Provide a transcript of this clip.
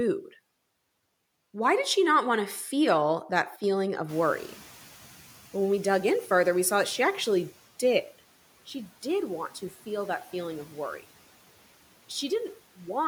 food why did she not want to feel that feeling of worry? Well, when we dug in further, we saw that she actually did. She did want to feel that feeling of worry. She didn't want